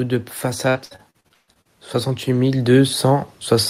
Rue de Pfastatt, soixante-huit mille deux cent soixante